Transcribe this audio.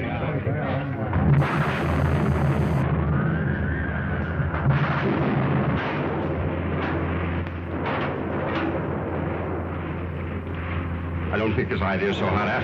I don't think this idea is so hot after